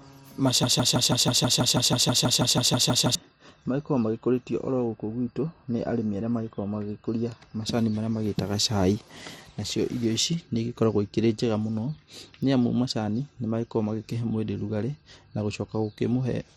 Macani, makoragwo magĩkũrĩtio oro gũkũ guitũ, nĩ arĩmi aria makoragwo magĩkũria macani marĩa magĩtaga cai, na cio irio ici nĩ ĩgĩkoragwo ikĩri njega mũno, nĩ amu macani, nĩ magĩkoragwo magĩkĩhe mwĩrĩ rugarĩ, na gũcoka gũkĩmuhe